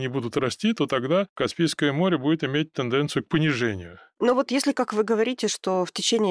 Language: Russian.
не будут расти, то тогда Каспийское море будет иметь тенденцию к понижению. Но ну, вот если, как вы говорите, что в течение